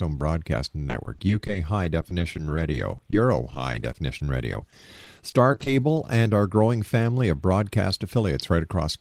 Zone Broadcast Network, UK High Definition Radio, Euro High Definition Radio, Star Cable, and our growing family of broadcast affiliates right across